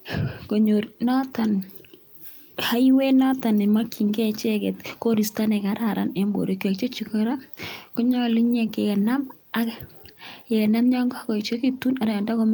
konyor noton aiwet noton ne makyingei icheget koristo ne kararan eng borwekwak. Chechu kora konyolu nyokenam ak nyokakoechekitu anan nda